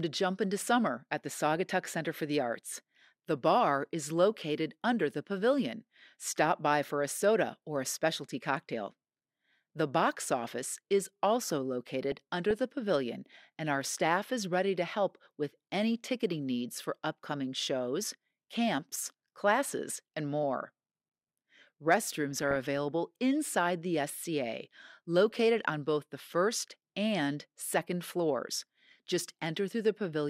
to Jump Into Summer at the Saugatuck Center for the Arts. The bar is located under the pavilion. Stop by for a soda or a specialty cocktail. The box office is also located under the pavilion, and our staff is ready to help with any ticketing needs for upcoming shows, camps, classes, and more. Restrooms are available inside the SCA, located on both the first and second floors. Just enter through the pavilion